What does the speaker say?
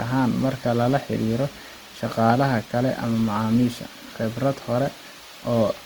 ahaan marka lala xiriiro shaqaalaha kale ama macaamiisha. Khibrad hore oo